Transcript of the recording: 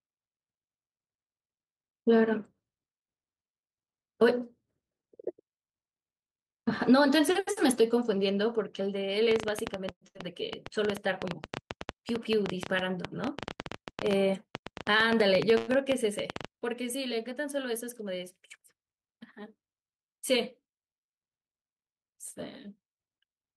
claro. Oye, ajá, No, entonces me estoy confundiendo porque el de él es básicamente de que solo estar como piu piu disparando, ¿no? Eh, ándale, yo creo que es ese. Porque sí, le encantan solo eso, es como de. Ajá. Sí, sí,